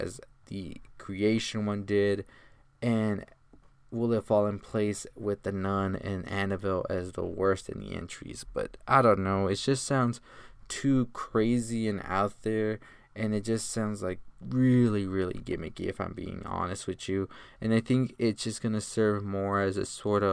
as the creation one did? And will it fall in place with The Nun and Annabelle as the worst in the entries? But I don't know. It just sounds too crazy and out there. And it just sounds like really, really gimmicky, if I'm being honest with you. And I think it's just going to serve more as a sort